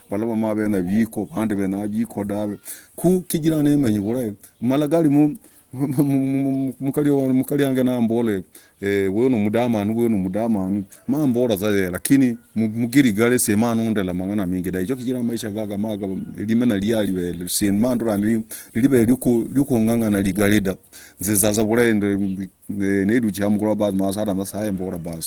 Valah. maah wenyah vikhoo valah wenyah vikhoo dahv ku chigirah mamenyi vulai malah gali mmmmmh mkarii uoo mkarii wang nambol ee huyu nimdamanuu mambolah vuzaa yeee lakini mgirigarii semah nondele maganah mnyingi dah chigirah maisha gaa silah liveyakung'ang'ana harigarii dah zizavuzaah vurahi ni nduka hamgorovaa mah salah nye'sa no mbolah basi.